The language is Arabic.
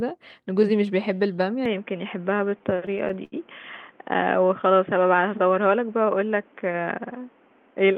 إن جوزي مش بيحب البامية يمكن يحبها بالطريقة دي آه وخلاص هبقى بقى هصورها لك بقى واقول لك آه ايه الاخبار